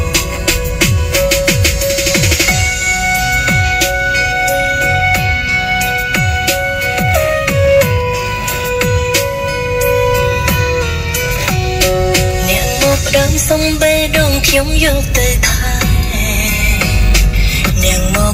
ខ្ញុំយកទៅថានាងមក